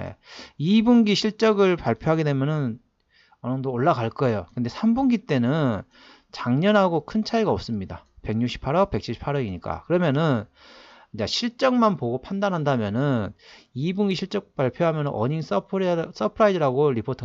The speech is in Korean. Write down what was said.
예, 2분기 실적을 발표하게 되면은 어느 정도 올라갈 거예요. 근데 3분기 때는 작년하고 큰 차이가 없습니다. 168억, 178억이니까. 그러면은 이제 실적만 보고 판단한다면은 2분기 실적 발표하면 어닝 서프라이즈라고 리포트가